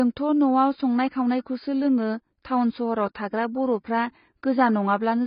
जोंथ' न'आव संनाय खावनायखौसो लोङो थावन सहराव थाग्रा बर'फ्रा गोजा नङाब्लानो